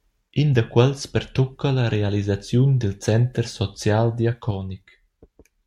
In da quels pertucca la realisaziun dil center social-diaconic.